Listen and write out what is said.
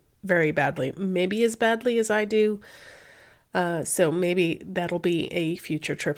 very badly, maybe as badly as I do. Uh, so maybe that'll be a future trip